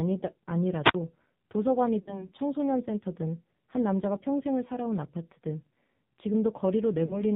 아니다, 아니라도 도서관이든 청소년 센터든 한 남자가 평생을 살아온 아파트든 지금도 거리로 내몰리는